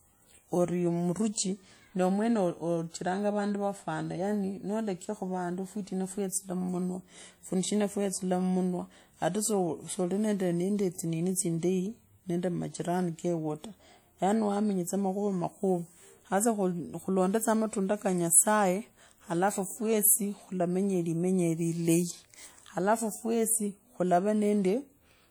Ori muchi nee omwene ou ochiranga vandu vafwana yaani, nolekeya khuvandu katina fwayetsa maanwa, fundishina fwa yetsula mumaa hata soo so linende nande tsi nine tsi ndai nende machinani kewuwo toyaani wamenyatse makhuwa makhuwa hasa tsa khuloni matunda nyasaye halafu fwesi khulamenya linenya lilai, halafu fwasi khuleranende